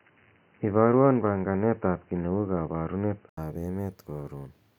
iborwon panganet ab kiit neu koborunrt ab emet korun